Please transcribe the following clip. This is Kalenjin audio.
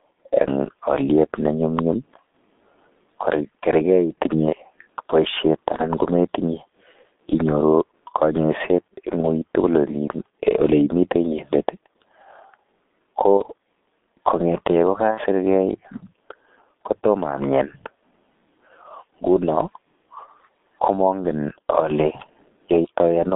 eng olyet nemi ng'uny, kergei itinye boishet anan ko metinye inyoru kanyoiset eng ui tugul oleimite inyendet ko kong'ete kokasirgei kotomo amien nguno ko mongen ale yoitoi ano